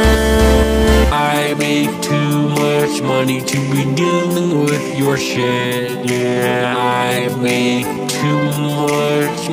your shit. Yeah, I make too much